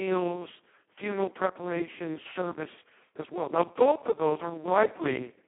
meals, funeral preparation, service as well. Now, both of those are rightly